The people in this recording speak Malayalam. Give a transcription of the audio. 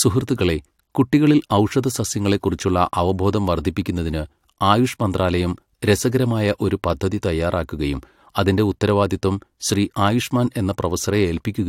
സുഹൃത്തുക്കളെ കുട്ടികളിൽ ഔഷധസസ്യങ്ങളെ കുറിച്ചുള്ള അവബോധം വർദ്ധിപ്പിക്കുന്നതിന് ആയുഷ് മന്ത്രാലയം രസകരമായ ഒരു പദ്ധതി തയ്യാറാക്കുകയും അതിന്റെ ഉത്തരവാദിത്വം ശ്രീ ആയുഷ്മാൻ എന്ന പ്രൊഫസറെ ഏൽപ്പിക്കുകയും